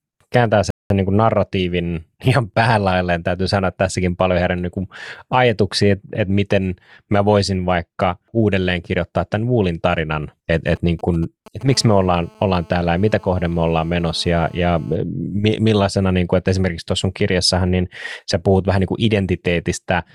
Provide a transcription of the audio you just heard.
kääntää sen niin kuin narratiivin ihan päälailleen. Täytyy sanoa, että tässäkin paljon herran niin ajatuksia, että, että miten mä voisin vaikka uudelleen kirjoittaa tämän Woolin tarinan, että, että niin kuin että miksi me ollaan, ollaan täällä ja mitä kohden me ollaan menossa ja, ja mi, millaisena, niin kuin, että esimerkiksi tuossa sun kirjassahan niin sä puhut vähän niin kuin identiteetistä